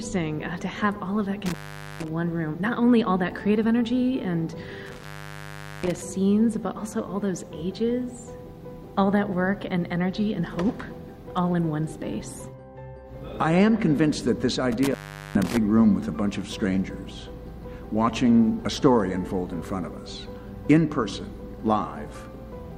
interesting uh, to have all of that one room. Not only all that creative energy and scenes, but also all those ages, all that work and energy and hope all in one space. I am convinced that this idea room with a bunch of strangers, watching a story unfold in front of us, in person, live